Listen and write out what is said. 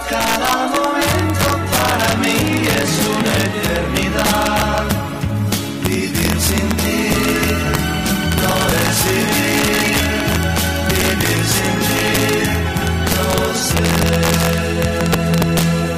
cada